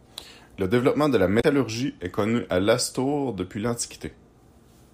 Le développement de la métallurgie est connue à Lastours depuis l'Antiquité.